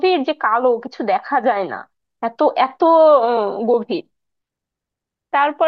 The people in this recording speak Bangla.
গভীর যে কালো কিছু দেখা যায় না এত এত আহ, গভীর তারপরেও